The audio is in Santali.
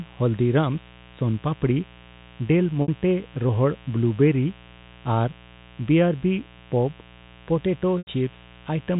ᱦᱚᱞᱫᱤᱨᱟᱢᱥ ᱥᱳᱱᱟ ᱯᱟᱯᱫᱤ, ᱰᱮᱞ ᱢᱳᱱᱴᱮ ᱨᱚᱦᱚᱲ ᱵᱚᱞᱩᱵᱮᱨᱤ ᱟᱨ ᱵᱤᱟᱨᱵᱤ ᱯᱚᱯᱰ ᱯᱚᱴᱮᱴᱳ ᱪᱤᱯᱥ ᱟᱭᱴᱮᱢ